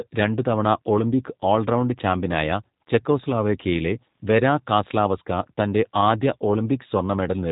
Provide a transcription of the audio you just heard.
രണ്ട് തവണ Olympic all round ചാമ്പ്യനായ ചെക്കോസ്ലോവാക്യയിലെ വെരാ കാസ്ലാവസ്ക തന്റെ ആദ്യ ഒളിമ്പിക്സ് സ്വർണ്ണ മെഡൽ